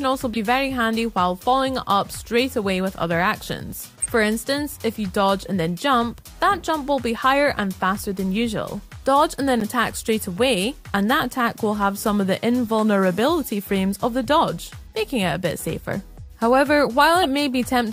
also be very handy while following up straight away with other actions. For instance, if you dodge and then jump, that jump will be higher and faster than usual. Dodge and then attack straight away, and that attack will have some of the invulnerability frames of the dodge, making it a bit safer. However, while it may be tempting